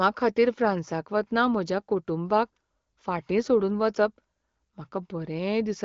कामाखातीर फ्रांसाक वतना म्हज्या कुटुंबाक फाटीं सोडून वचप म्हाका बरें